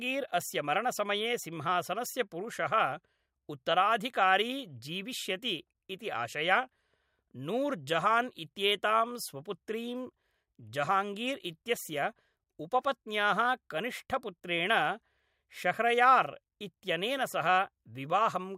अस्य मरणसमये सिंहासनस्य पुरुषः उत्तराधिकारी जीविष्यति इति आशया, नूर् जहान् इत्येतां स्वपुत्रीं जहाङ्गीर् इत्यस्य उपपत्न्याः कनिष्ठपुत्रेण शह्र्यार् इत्यनेन सह विवाहं